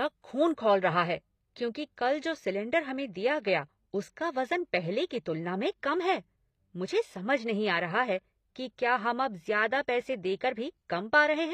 ख़ून खौल रहा है क्योंकि कल जो सिलेंडर हमें दिया गया उसका वजन पहले की तुलना में कम है। मुझे समझ नहीं आ रहा है कि क्या हम अब ज्यादा पैसे देकर भी कम पा रहे